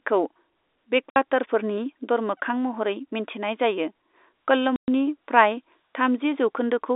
जायखौ बेकवाटरफोरनि दरमोखां महरै मिन्थिनाय जायो, क'ल्लमनि प्राय थामजि जौखोन्दोखौ